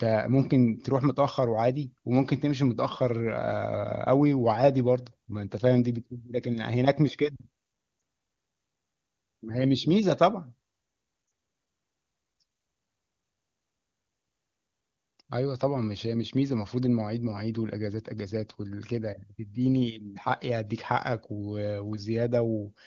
انت ممكن تروح متأخر وعادي وممكن تمشي متأخر آه، قوي وعادي برضه ما انت فاهم دي بتقول إيه، لكن هناك مش كده ما هي مش ميزة طبعا ايوه طبعا مش هي مش ميزة المفروض المواعيد مواعيد والاجازات اجازات والكده يعني تديني الحق هديك حقك و- وزيادة و...